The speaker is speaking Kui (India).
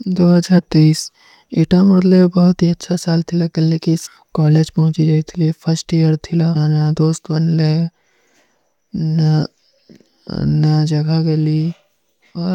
ଇଟା ମୁରଲେ ବହୁତୀ ଅଚ୍ଛା ସାଲ ଥିଲା, କ୍ଯୋଂକି ଇସ କଲେଜ ପହୁଂଚୀ ଥିଲା, ଫସ୍ଟ ଏର ଥିଲା, ନା ଦୋସ୍ଟ ଵନ ଲେ, ନା ଜଗା ଗଲୀ, ଔର